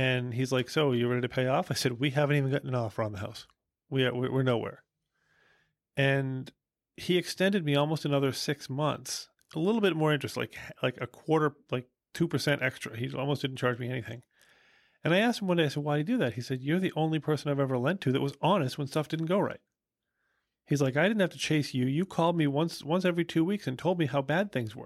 and he's like, "So you ready to pay off?" I said, "We haven't even gotten an offer on the house. We are, uh, we're nowhere." And he extended me almost another six months, a little bit more interest, like like a quarter, like two percent extra. He almost didn't charge me anything. And I asked him one day, I said, "Why do you do that?" He said, "You're the only person I've ever lent to that was honest when stuff didn't go right." He's like, "I didn't have to chase you. You called me once once every two weeks and told me how bad things